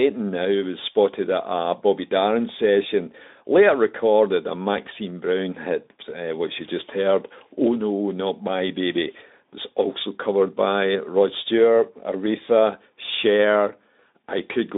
Clayton, uh, who was spotted at a Bobby Darin session, later recorded a Maxine Brown hit, uh, which you just heard, Oh No, Not My Baby. It was also covered by Rod Stewart, Aretha, Cher. I could